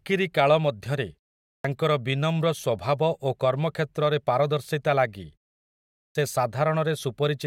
ଚାକିରି କାଳ ମଧ୍ୟରେ, ତାଙ୍କର ବିନମ୍ର ସ୍ୱଭାବ ଓ କର୍ମକ୍ଷେତ୍ରରେ ପାରଦର୍ଶିତା ଲାଗି, ସେ ସାଧାରଣରେ ସୁପରିଚିତ